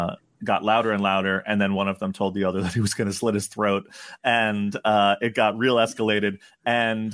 got louder and louder, and then one of them told the other that he was going to slit his throat, and uh, it got real escalated. And